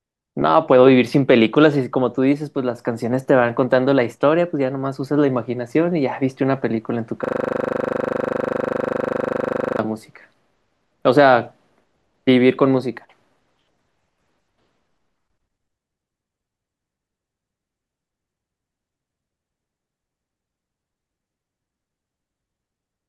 No, puedo vivir sin películas y como tú dices, pues las canciones te van contando la historia, pues ya nomás usas la imaginación y ya viste una película en tu cabeza. la música. O sea, vivir con música.